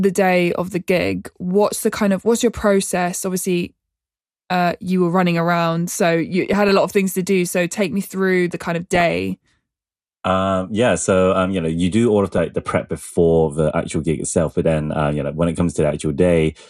the day of the gig, what's the kind of what's your process? Obviously, uh, you were running around, so you had a lot of things to do. So, take me through the kind of day. Um, yeah, so um, you know, you do all of the, the prep before the actual gig itself, but then uh, you know, when it comes to the actual day,